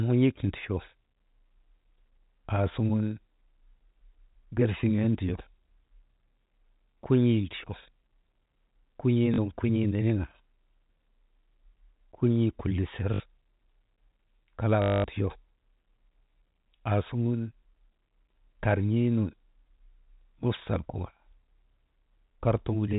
mun̰ik nduyo aasuŋun gerchiŋee nduyo kun̰ii nduyo, kun̰ii nun kun̰ii niniŋaa kun̰ii kulisir kalagu nduyo aasuŋun karn̰iinun mafsal kuŋaal kartuŋulii